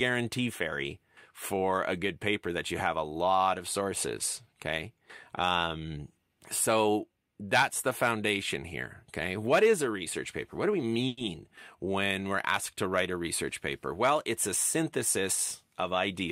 guarantee fairy for a good paper that you have a lot of sources. Okay. Um, so that's the foundation here. Okay. What is a research paper? What do we mean when we're asked to write a research paper? Well, it's a synthesis of ideas.